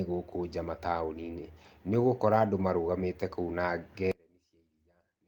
gũkũ nja mataũni-nĩ, nĩũgũkora andũ marũgamĩte kũu na ngereni cia iriia nĩkwendia